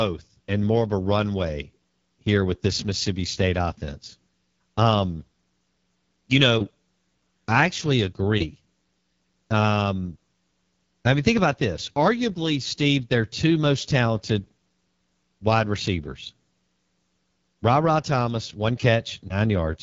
growth and more of a runway here with this Mississippi State offense. Um, you know, I actually agree. Um, I mean, think about this. Arguably, Steve, they're two most talented wide receivers. Rara Thomas, one catch, nine yards.